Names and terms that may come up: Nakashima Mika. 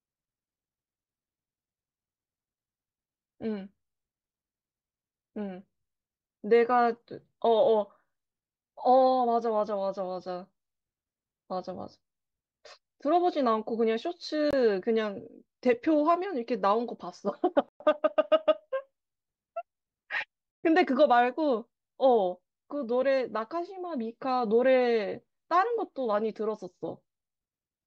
응, 응. 내가, 어, 어, 어, 맞아, 맞아, 맞아, 맞아. 맞아, 맞아. 들어보진 않고 그냥 쇼츠 그냥 대표 화면 이렇게 나온 거 봤어. 근데 그거 말고 어, 그 노래 나카시마 미카 노래 다른 것도 많이 들었었어.